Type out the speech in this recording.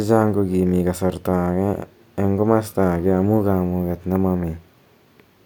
chechang kokimi kasaratak eng kimosataka amu kamuget nemomii.